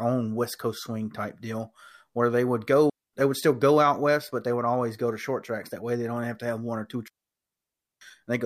own West Coast swing type deal where they would go, they would still go out west, but they would always go to short tracks. That way they don't have to have one or two And they go